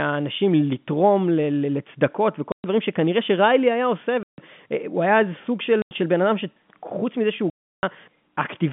מהאנשים לתרום לצדקות וכל דברים שכנראה שריילי היה עושה, והוא אה, היה איזה סוג של, של בן אדם שחוץ מזה שהוא אקטיביסט